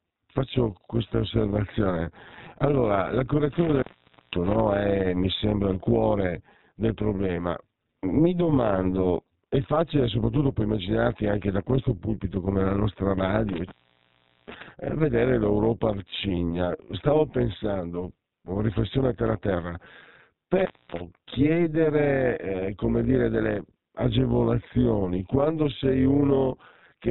faccio questa osservazione. Allora, la correzione no, è, mi sembra, il cuore del problema. Mi domando, è facile soprattutto per immaginarti anche da questo pulpito come la nostra radio, eh, vedere l'Europa arcigna. Stavo pensando, oh, riflessione terra terra, però chiedere, eh, come dire, delle agevolazioni quando sei uno che